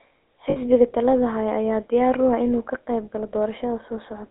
Xisbiga talada haya ayaa diyaar u ah inuu ka qeyb galo doorashada soo socota.